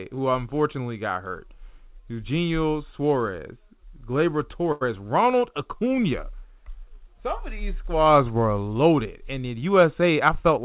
who unfortunately got hurt. Eugenio Suarez, Gleyber Torres, Ronald Acuna. Some of these squads were loaded, and in USA, I felt